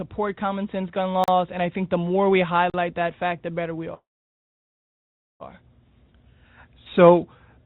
support common sense gun laws, and I think the more we highlight that fact, the better we are. So,